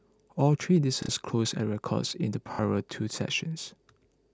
all three indices closed at records in the prior two sessions